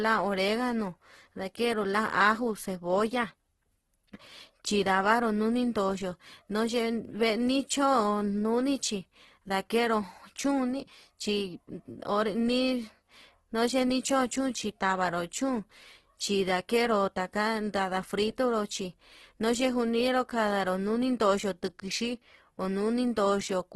lia oregano ndakenro la'a ajo cebolla, chindavanru nini ndoyo noyen meni cho'o nune chí, ndajeru chuni chi onre nii noyeni chuncho chindava'a kuduu chun chindakeru ndakan nada fritonru chi nochi njuniru kandaro nuni ndoyo'o tukuxhi onunindoyo